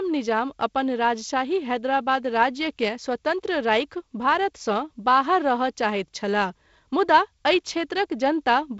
निजाम अपन राजशाही हैदराबाद राज्यकेँ स्वतन्त्र राखि भारतसँ बाहर रहय चाहैत छलाह, मुदा एहि क्षेत्रक जनता